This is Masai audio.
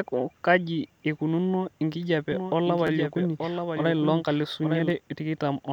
keeku kaji eikununo enkijiape olapa leokuni olari loonkalisuni are tikitam